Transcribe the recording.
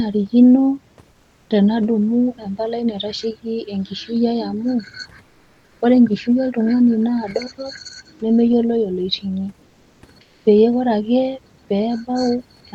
nenarikino tenadumu empalai naitasheiki enkishuiai amu , ore enkishui oltung'ani naa dorrop nemeyoloi oloiting'i. Pee ore ake peebau